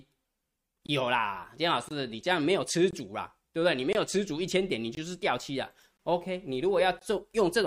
有啦，丁老师，你这样没有吃足啦，对不对？你没有吃足一千点，你就是掉期啦。OK，你如果要做用这